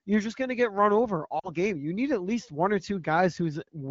you're just going to get run over all game. You need at least one or two guys who's willing